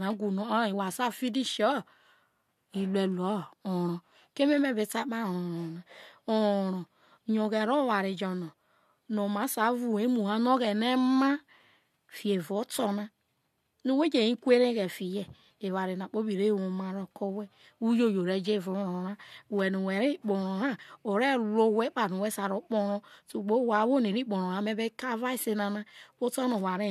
whu no ho a finishi ile luo orro keme me be ta kpahe orro yo ghere oware jo no ma sai vu humu hu no oghene o ma fiho evao olo na eware na kpobi ve woma ke owhe uyoyo ve jarie eva orro rai whe no who re kpo orro rai whe no who re kpo orro ha tubo wa ahwo no i ri kpo orro ha me be ke advice nana